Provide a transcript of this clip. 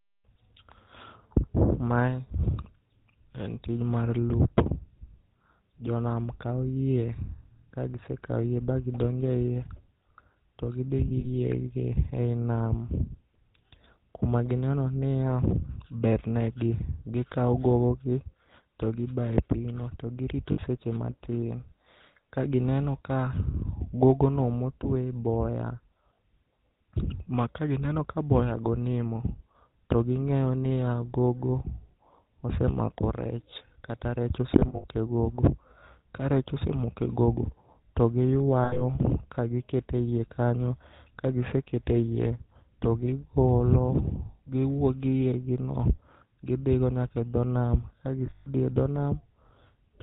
Ma en tich mar lupo, jo nam kawo yie ka gi sekawo yie ba gi donjo e iye to gi dhi gi yie gi e nam ku ma gi neno ni ya ber ne gi .Gi kao gogo gi to gi bayo e pigno to gi rito seche ma tin, ka gi neno ka gogo no ma otwe e boya ma ka gi neno ka boya go nimo, to gi ng'eyo ni ya, gogo osemako rech kata rech osemoko e gogo. To gi ywayo ka gi keto e iye kanyo, ka gi seketo e iye to gi golo gi wuog gi yie gi no to gi dhi nyaka e dho nam ka gi sedhi e dho nam to